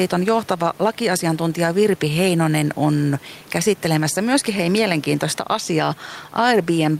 johtava lakiasiantuntija Virpi Heinonen on käsittelemässä myöskin hei mielenkiintoista asiaa Airbnbin